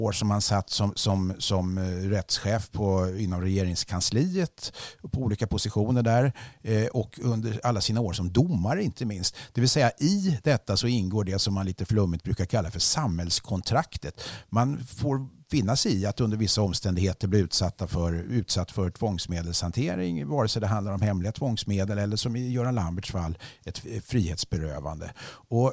år som han satt som, som, som eh, rättschef på, inom regeringskansliet på olika positioner där eh, och under alla sina år som domare inte minst. Det vill säga i detta så ingår det som man lite flummigt brukar kalla för samhällskontraktet. Man får finna sig i att under vissa omständigheter bli utsatta för, utsatt för tvångsmedelshantering, vare sig det handlar om hemliga tvångsmedel eller som i Göran Lamberts fall ett frihetsberövande. Och